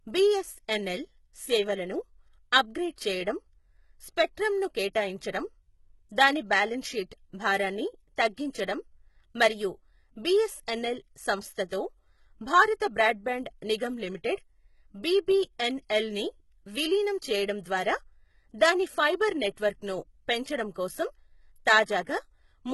BSNL సేవలను upgrade చేయడం, స్పెక్ట్రమ్ను కేటాయించడం, దాని బ్యాలెన్స్ షీట్ భారాన్ని తగ్గించడం మరియు బీఎస్ఎన్ఎల్ సంస్థతో Bharat Broadband Nigam Limited BBNL ని విలీనం చేయడం ద్వారా దాని ఫైబర్ నెట్వర్క్ను పెంచడం కోసం తాజాగా